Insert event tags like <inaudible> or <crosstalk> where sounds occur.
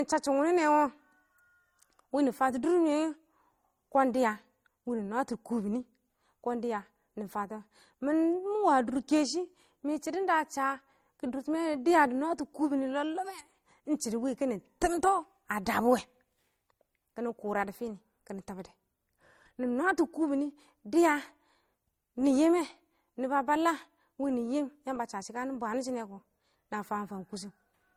wɪnɪ nɛ wɔ wɪ nɪ fatɔ dʊr nɪyɛ wɪ, kɔn dɪya nɪ nwatɔ kubini, kɔn dɪya nɪ fatɔ, mɪ wa dʊr kɛshɪ, mɪ shɪdɔn da a sha dʊrtɪmɛ wɪnɪ dɪya dɪ nwatɔ kubini lɔb lɔbbɛ, ɪng shɪdɔ wɪ kɪnɪ tɪmtɔ a dabʊwɛ, kɪnɪ kʊra dɪ fɪnɪ kɪnɪ tabɔ dɛ, nɪ nwa tɔ kubini dɪya, nɪ yɪm mɛ, nɪba balla ɪng wɪ nɪ yɪɪm. Yamba a sha shɪ ka nɪ bwaan shɪnɛ kɔ na faam faam kʊshɛm <noise>